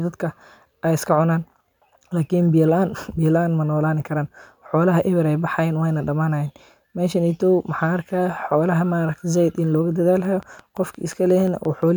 dadka ay iska cunaan lakin biya laan ma nolaan karaan xolaha eber ayay baxayaan way nah dhamanayan meshani waxaan arkaa xolaha in zaid looga dhadalaayo qofki iskalahaa